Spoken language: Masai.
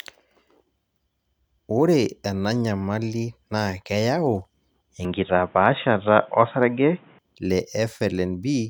ore ena nyamali naa keyau enkitapaashata osarge le FLNB